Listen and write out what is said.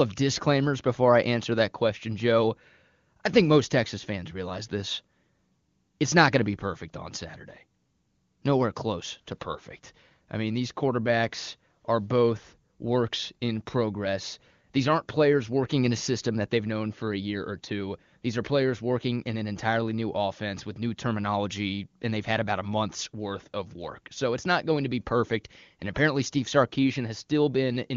of disclaimers before I answer that question, Joe. I think most Texas fans realize this. It's not going to be perfect on Saturday. Nowhere close to perfect. I mean, these quarterbacks are both works in progress. These aren't players working in a system that they've known for a year or two. These are players working in an entirely new offense with new terminology, and they've had about a month's worth of work. So it's not going to be perfect. And apparently, Steve Sarkisian has still been